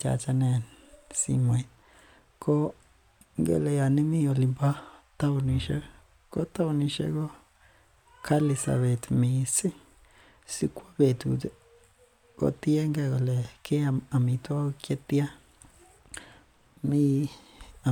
changaneen simoit ko kele yaan imii olin bo taunishek ko tasunishek ko Kali sabeet missing sikwaa betut ko tienkei kole keyaam amitwagiik che tyaan